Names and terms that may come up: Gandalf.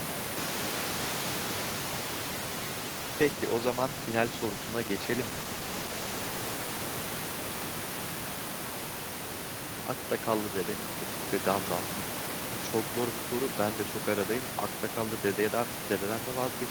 Peki o zaman final sorusuna geçelim mi? Aksakallı dede mi kesinlikle Gandalf mı? Bu çok zor bir soru. Ben de çok aradayım. Aksakallı dededen dededen de vazgeçemem.